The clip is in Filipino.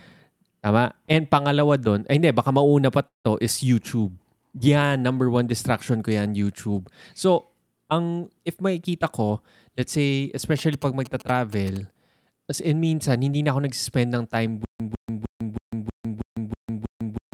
Tama? And pangalawa doon, ay hindi, baka mauna pa to, is YouTube. Yan, number one distraction ko yan, YouTube. So, ang, if makikita ko, let's say, especially pag magta-travel, as in minsan, hindi na ako nag-spend ng time